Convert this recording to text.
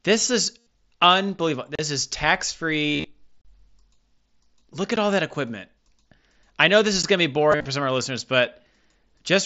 This is unbelievable. This is tax free. Look at all that equipment. I know this is going to be boring for some of our listeners, but just